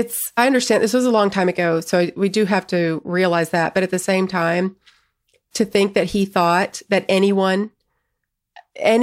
it's i understand this was a long time ago so we do have to realize that but at the same time to think that he thought that anyone any